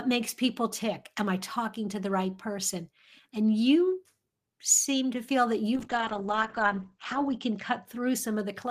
makes people tick? Am I talking to the right person? And you seem to feel that you've got a lock on how we can cut through some of the